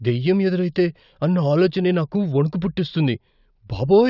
దెయ్యం ఎదురైతే అన్న ఆలోచనే నాకు వణుకు పుట్టిస్తుంది, బాబోయ్!